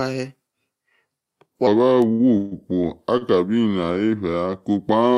okpehe waba, wo-okpo aka ibi nane-yefia ko-okpo, nye. Aba adow